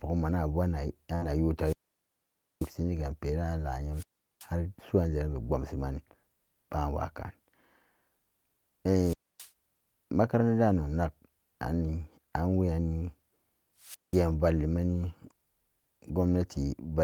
pukgi manabu anak yula duksiga gberan alax am har suklan deran be gwan san wgkan any makarantaran knak ani genvalluman gumnah